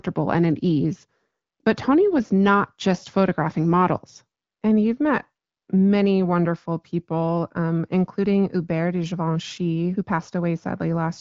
comfortable and at ease. But Tony was not just photographing models. And you've met many wonderful people, um, including Hubert de Givenchy, who passed away sadly last